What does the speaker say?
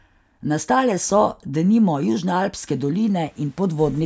Nastale so, denimo, južnoalpske doline in podvodni